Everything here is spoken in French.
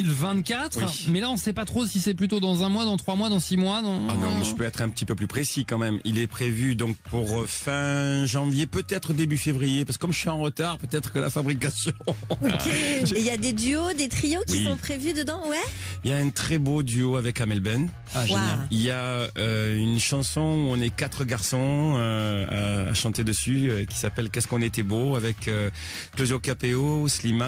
2024, mais là on ne sait pas trop si c'est plutôt dans un mois, dans trois mois, dans six mois. Ah non, je peux être un petit peu plus précis quand même. Il est prévu donc pour euh, fin janvier, peut-être début février, parce que comme je suis en retard, peut-être que la fabrication. Ok. Ah. Il y a des duos, des trios qui sont prévus dedans, ouais. Il y a un très beau duo avec Amel Ben. Ah, Il y a euh, une chanson où on est quatre garçons à chanter dessus, euh, qui s'appelle Qu'est-ce qu'on était beau avec euh, Claudio Capéo Slimane,